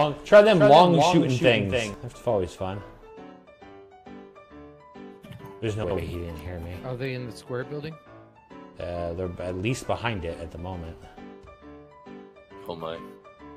try them long shooting things. That's always fun. There's no way he didn't hear me. Are they in the square building? Uh, they're at least behind it at the moment. Oh my.